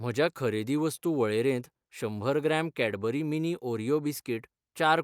म्हज्या खरेदी वस्तू वळेरेंत शंबर gram Cadbury mini Oreo biscuit, चार